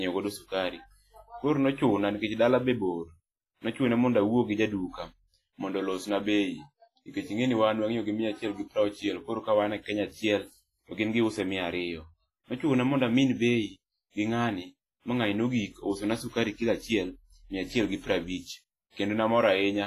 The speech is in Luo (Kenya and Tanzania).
nyiego sukari. Koro nochuna nkech dala be bor, nochuna monda wuo gi jaduka mondo losna bei, nkech ing'eni wan wang'iogi mia achiel gi prauchiel, koro ka wan e Kenya achiel to gin giuse mia ario. Nochuna mondo amin bei gi ng'ani ma ng'ani nogik ousona sukari kilo achiel mia achiel gi prabich. Kendo na mor ainya